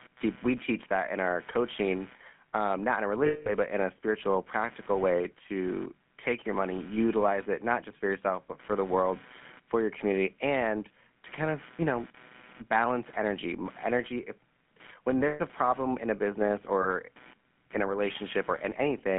deep, we teach that in our coaching, um, not in a religious way, but in a spiritual, practical way to take your money, utilize it, not just for yourself, but for the world, for your community, and to kind of, you know, balance energy. Energy, if when there's a problem in a business or in a relationship or in anything,